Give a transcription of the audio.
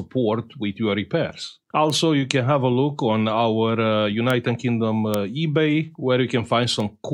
support with your repairs. Also, you can have a look on our uh, United Kingdom uh, eBay, where you can find some